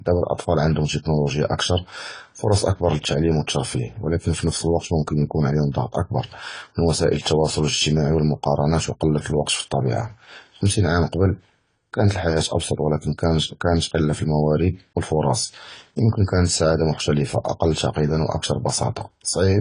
דַּאבָּא אֶל-אַטְפָּאל עַנְדְּהוּם טֶכְנוֹלוֹגְיָה אַקְתַר, פְּרַצ' אַקְבַּר לִלְתַּעְלִים וְאֵל-תַּרְפִּיָּה, וְלָקִין בְּנְּפְס הַזְּמַן יִכַּדַּר יִקוּן עֲלֵיהֶם דַּחַק אַקְבַּר, מִן וְסַאיְל אֶל-תַּוְاصּוּל אֶל-אִגְ'טִמַעִי וְאֶל-מֻקַארְנַאת וְקַלַּת אֶל-זְּמַן פִי אֶל-טַּבִּיַּעָה, חַמְסִין עָאם קַבְּל כִּן הָיְתָה הַחַיַּاة אַפְסַבּ, וְלָקִין קָאן חְסַר אֶל-מַוָּארִד וְהַפְּרַצ' וִיכַּדַּר הַסַּעָאדָה כִּן שׁוּנְכּוּ מֻכְתַלֵפ, אַקְל מֻתְעַקַּד וְאַקְתַר פְּסַבָּה, סַעִיב